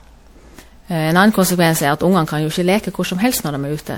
En annen konsekvens er at ungene kan jo ikke leke hvor som helst når dem er ute.